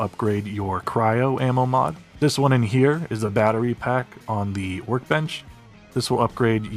upgrade your cryo ammo mod. This one in here is a battery pack on the workbench. This will upgrade